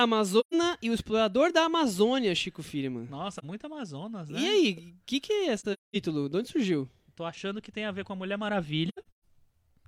Amazona e o Explorador da Amazônia, Chico Firman. Nossa, muito Amazonas, né? E aí, o que, que é esse título? De onde surgiu? Tô achando que tem a ver com a Mulher Maravilha